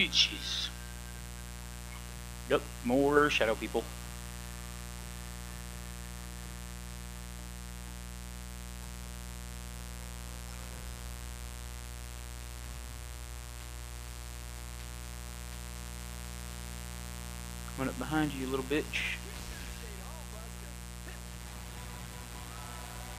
bitches. Yep, more shadow people. Coming up behind you, you little bitch.